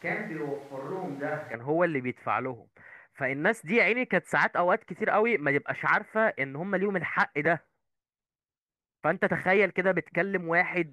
كان بيوفر لهم ده كان هو اللي بيدفع لهم فالناس دي يا عيني كانت ساعات اوقات كتير قوي ما تبقاش عارفة ان هم ليهم الحق ده فانت تخيل كده بتكلم واحد